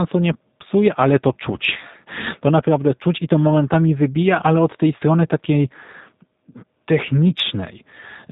nie psuje, ale to czuć. To naprawdę czuć i to momentami wybija, ale od tej strony takiej technicznej.